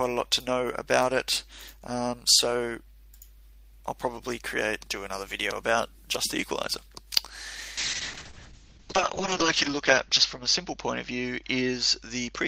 quite a lot to know about it um, so I'll probably create do another video about just the equalizer but what I'd like you to look at just from a simple point of view is the